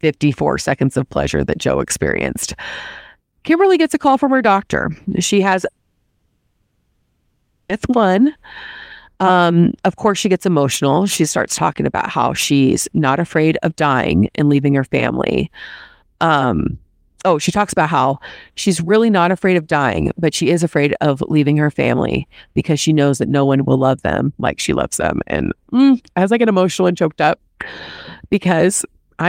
54 seconds of pleasure that Jo experienced. Kimberly gets a call from her doctor. She has fifth one. Um, of course, she gets emotional. She starts talking about how she's not afraid of dying and leaving her family. Um, oh, she talks about how she's really not afraid of dying, but she is afraid of leaving her family because she knows that no one will love them like she loves them. And mm, I was like an emotional and choked up because I